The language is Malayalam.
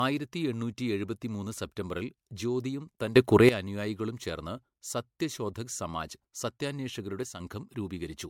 ആയിരത്തി എണ്ണൂറ്റി എഴുപത്തിമൂന്ന് സെപ്തംബറിൽ ജ്യോതിയും തൻ്റെ കുറെ അനുയായികളും ചേർന്ന് സത്യ ശോധക് സമാജ് സത്യാന്വേഷകരുടെ സംഘം രൂപീകരിച്ചു.